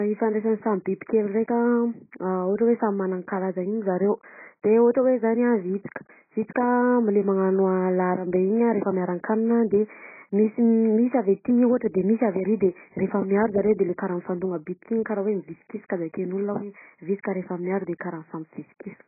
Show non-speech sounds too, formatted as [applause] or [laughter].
Ifandraisan'ny samy biby kely ndreka a [hesitation] ohatra hoe samy manany karazany iny zareo de ohatry hoe zany a vitsika. Vitsika a! la magnano laharambe iny a refa miarakanina misy ny [hesitation] misy avy aty ohatra de misy avy ery de refa miaro zareo de le karaha mifandona bitiky iny karaha hoe mivisikisiky zareo zakain'olona hoe ny visika refa miaro de karaha mifampi-visikisika.